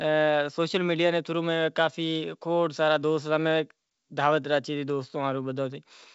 کافی وسارا نیہرے